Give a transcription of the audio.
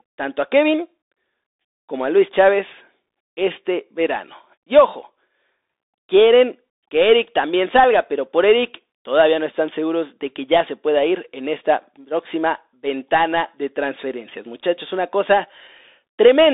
tanto a Kevin como a Luis Chávez este verano. Y ojo, quieren que Eric también salga, pero por Eric todavía no están seguros de que ya se pueda ir en esta próxima ventana de transferencias. Muchachos, una cosa tremenda.